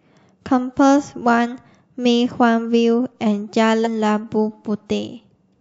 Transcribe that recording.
Compass One Mei Hwan View and Jalan Labu Puteh